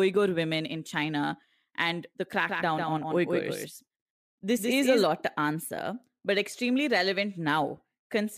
Uyghur women in China and the crackdown on Uyghurs. This is a lot to answer, but extremely relevant now,